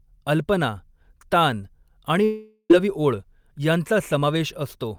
अल्पना, तान आणि पल्लवी ओळ यांचा समावेश असतो.